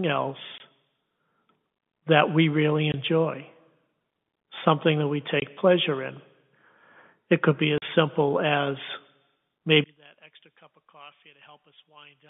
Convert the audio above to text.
else that we really enjoy something that we take pleasure in. It could be as simple as maybe that extra cup of coffee to help us wind